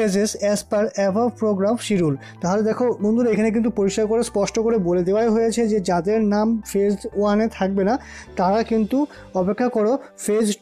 phases as per above programme schedule তাহলে দেখো বন্ধুরা এখানে কিন্তু পরিষ্কার করে স্পষ্ট করে বলে দেওয়াই হয়েছে যে যাদের নাম ফেজ ওয়ানে থাকবে না তারা কিন্তু অপেক্ষা করো ফেজ